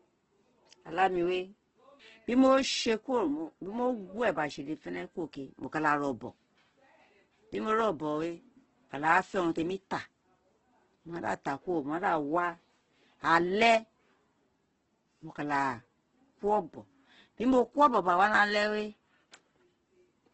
Oláà mi wé, bi mo sé kuro, bi mo gue gba sé urun dede fenefe̱ne̱ kuro ke, mo ka da ré o̱bo̱n di mo re obon we, mo kaa fe̱ urun temi ta, mo mada ta kuro, mo mada wa ale, mo ka da kuri o̱bo̱n, bi mo kuri obon gba wa ni ale wé,